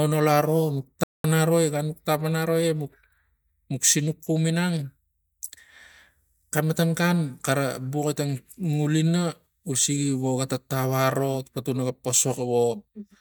nonol aro nuk tapangaroi gan nuk tapanaroi muk sinuk xum ginang xematan gan xara buxi tang ngulina usigi vo ga tatau aro tang